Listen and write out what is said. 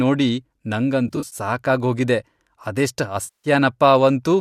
ನೋಡಿ ನಂಗಂತೂ ಸಾಕಾಗ್ ಹೋಗಿದೆ..ಅದೆಷ್ಟ್ ಅಸಹ್ಯನಪ ಅವಂತೂ.